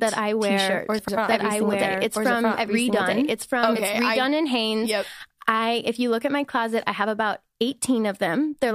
t shirt that I wear. Where's it from? Every single day. It's from Redone. Okay. It's Redone I, and Yep. I, if you look at my closet, I have about 18 of them. They're